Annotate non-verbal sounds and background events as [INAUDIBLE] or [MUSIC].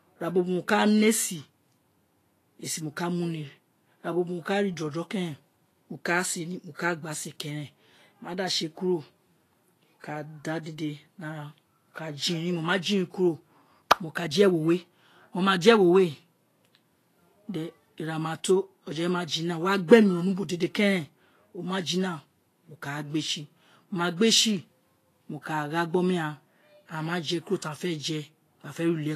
ira bobo mo ka ne esin, esin mo ka mu ni, ira bobo mo ka ra [UNINTELLIGIBLE] keren, mo ka gba se keren mo ma se kuro mo ka da dede mo ka jirin, mo ma jirin kuro [NOISE] mo ka de ewo we mo ma din ewo we then ira mato oje we ma jina, awa gbeni ro ubo dede keren, o ma jina, o kagbe si a ma gbe si mo ka gha gbe oma ghan aghan ma je kuro tienre je, aghan fe re ulieko